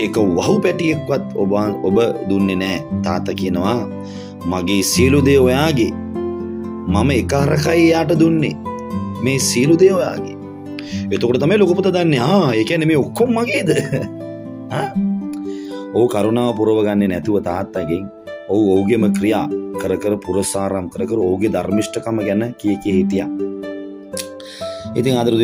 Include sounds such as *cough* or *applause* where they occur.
එක වහු පැටියෙක්වත් ඔබන් ඔබ දුන්නේ නෑ තාත කියනවා මගේ සියලුදේ ඔයාගේ මම එකහරකයි යාට දුන්නේ මේ සීලුදේ ඔයාගේ එතකොට තමයි ලොකපුත දන්නේ ආ එකන මේ ඔක්කොම් මගේද *laughs* ඕ කරුණාව පුරවගන්නේ නැතුව තාත්තගෙන් ඔහු ඔහුගේම ක්‍රියා කරකර පුරසාරම් කරකර ඔහුගේ ධර්මිෂ්ඨකම ගැන කිය කිය හිටියා. ඉතින්